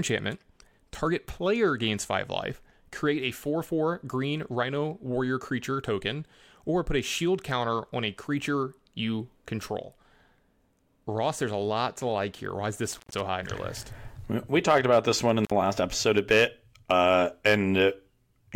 enchantment, target player gains five life, create a 4 4 green rhino warrior creature token, or put a shield counter on a creature you control. Ross, there's a lot to like here. Why is this so high on your list? We talked about this one in last episode a bit, uh, and uh,